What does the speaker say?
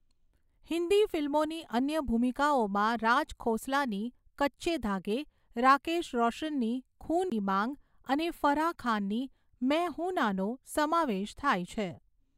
હિન્દી ફિલ્મોની અન્ય ભૂમિકાઓમાં રાજ ખોસલાની 'કચ્ચે ધાગે', રાકેશ રોશનની 'ખૂન ભરી માંગ' અને ફરાહ ખાનની 'મૈં હૂં ના'નો સમાવેશ થાય છે.